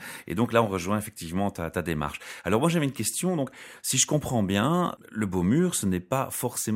Et donc là, on rejoint effectivement ta, démarche. Alors moi, j'avais une question. Donc, si je comprends bien, le beau mur, ce n'est pas forcément